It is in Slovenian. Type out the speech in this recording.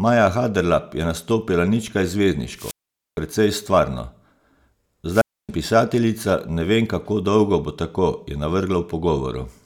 Maja Haderlap je nastopila nič kaj zvezdniško, precej stvarno: sem pisateljica, ne vem, kako dolgo bo tako,' je navrgla v pogovoru.